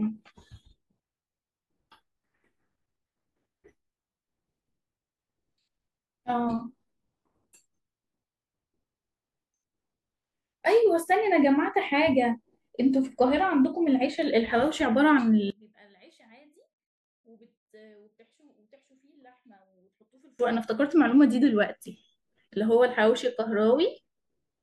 اه ايوه استني انا جمعت حاجه انتوا في القاهره عندكم العيش الحواوشي عباره عن ال- بيبقى العيش عادي وبت وبتحشوا وبتحشوا فيه اللحمه وتحطوه في الفرن انا افتكرت المعلومه دي دلوقتي اللي هو الحواوشي القهراوي